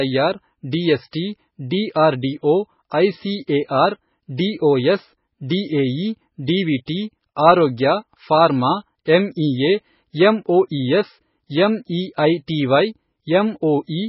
DS T, DRDO, ICAR, DOS, DAE, ಡಿವಿಟಿ, ಆರೋಗ್ಯ, pharma, MEA, MoES, MeitY, MoE